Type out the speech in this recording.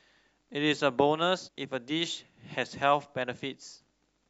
it is a bonus if a dish has health benefits